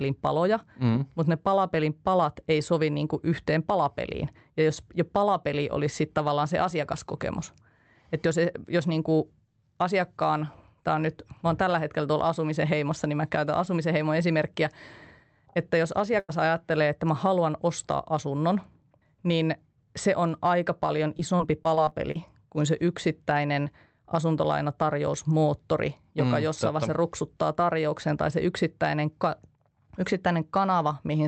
paloja, mm. mutta ne palapelin palat ei sovi niin kuin yhteen palapeliin. Ja jos jo palapeli olisi sitten tavallaan se asiakaskokemus. Että jos, e, jos niin kuin asiakkaan tämä on nyt, mä oon tällä hetkellä tuolla asumisen heimossa, niin mä käytän asumisen heimon esimerkkiä, että jos asiakas ajattelee, että mä haluan ostaa asunnon, niin se on aika paljon isompi palapeli kuin se yksittäinen asuntolainatarjousmoottori, joka mm, jossain totta. vaiheessa ruksuttaa tarjouksen tai se yksittäinen ka- yksittäinen kanava, mihin